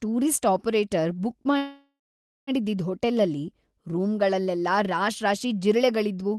Tourist operator book ಮಾಡಿದ್ದಿದ್ ಹೋಟೆಲಲ್ಲಿ ರೂಂಗಳಲ್ಲೆಲ್ಲ ರಾಶ್ರಾಶಿ ಜಿರಳೆಗಳಿದ್ವು.